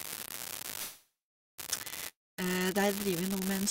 Der driver vi nå med en